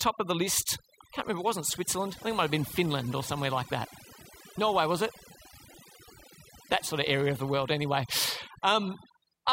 top of the list, I can't remember, it wasn't Switzerland. I think it might have been Finland or somewhere like that. Norway, was it? That sort of area of the world, anyway. Um,